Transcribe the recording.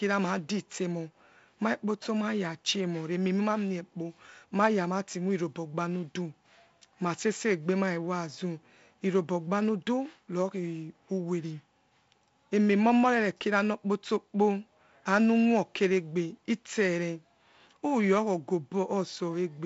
kura madise mor maikpoto marachi jermore emimamie kpomavavögbo banmidyasese egbema wazu wobogbamydy rokhi muvers ememi omorere kits nokpotso kepo amunoco keregbe itsere uyokagobo otsowegbe